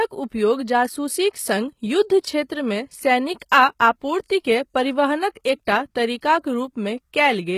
उपयोग जासूसीक सङ्ग युद्ध क्षेत्रमे सैनिक आ आपूर्ति के परिवहनक एकटा तरीकाक रूपमे कयल